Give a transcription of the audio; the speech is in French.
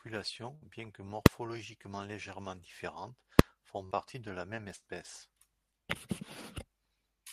populations, bien que morphologiquement légèrement différentes, font partie de la même espèce.